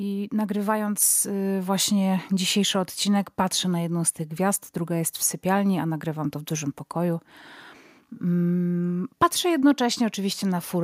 i nagrywając y, właśnie dzisiejszy odcinek, patrzę na jedną z tych gwiazd, druga jest w sypialni, a nagrywam to w dużym pokoju. Mm, patrzę jednocześnie oczywiście na furę